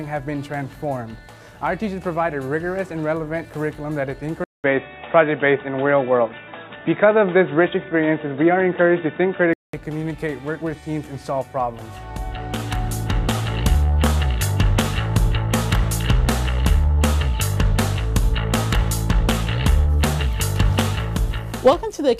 have been transformed. Our teachers provide a rigorous and relevant curriculum that is inquiry-based project-based, and real-world. Because of this rich experiences, we are encouraged to think critically, communicate, work with teams, and solve problems. Welcome to the